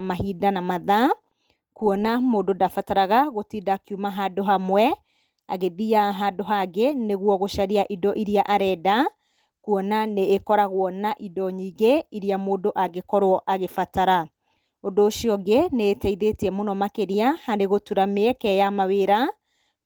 mahinda na mathaa kuona mũndũ ndabataraga gũtinda akiuma handũ hamwe agĩthiaga handũ hangĩ nĩguo gũcaria indo iria arenda kuona nĩ ĩkoragwo na indo nyingĩ iria mũndũ angĩkorwo agĩbatara. Ũndũ ũcio ũngĩ nĩ ĩteithĩtie mũno makĩria hari gũtura mĩeke ya mawĩra